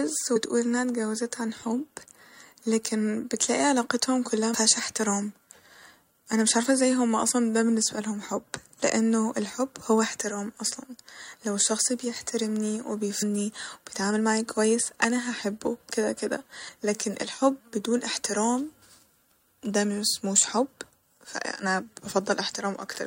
وبتقول انها اتجوزت عن حب لكن بتلاقي علاقتهم كلها مفهاش احترام أنا مش عارفه ازاي هما اصلا ده باللنسبالهم حب لإنه الحب هو احترام اصلا لو الشخص بيحترمني وبيفهمني وبيتعامل معايا كويس أنا هحبه كده كده لكن الحب بدون احترام ده مسموش حب ف أ- أنا بفضل الاحترام اكتر